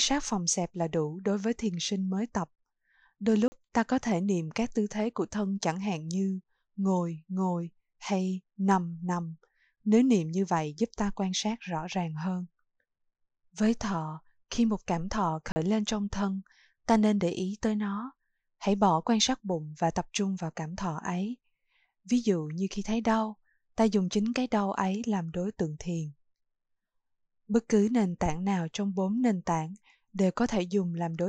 sát phòng xẹp là đủ đối với thiền sinh mới tập. Đôi lúc ta có thể niệm các tư thế của thân chẳng hạn như ngồi, ngồi hay nằm, nằm. Nếu niệm như vậy giúp ta quan sát rõ ràng hơn. Với thọ, khi một cảm thọ khởi lên trong thân, ta nên để ý tới nó. Hãy bỏ quan sát bụng và tập trung vào cảm thọ ấy. Ví dụ như khi thấy đau, ta dùng chính cái đau ấy làm đối tượng thiền. Bất cứ nền tảng nào trong bốn nền tảng đều có thể dùng làm đối